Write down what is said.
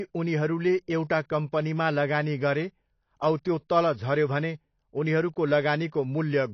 उनीहरूले एउटा कम्पनीमा लगानी गरे औ त्यो तल झऱ्यो भने, उनीहरूको लगानीको मूल्य